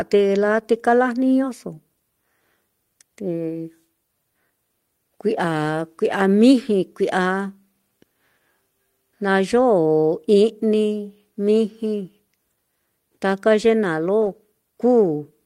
te laa te kala jniñoso, te kui'a kui'a miji, kui'a, na yo i'ni, miji, taka ye naá lo kuu